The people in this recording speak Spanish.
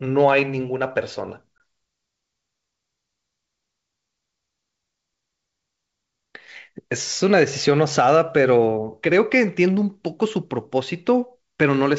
no hay ninguna persona. Es una decisión osada, pero creo que entiendo un poco su propósito, pero no le